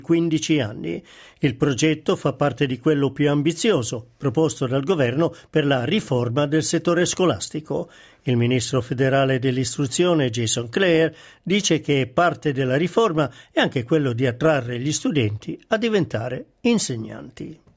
15 anni. Il progetto fa parte di quello più ambizioso proposto dal governo per la riforma del settore scolastico. Il ministro federale dell'istruzione Jason Clare dice che parte della riforma è anche quello di attrarre gli studenti a diventare insegnanti.